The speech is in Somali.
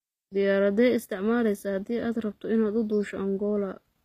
Diyarade isticmaleysa hadi aad rabto inad uuduusho Angola.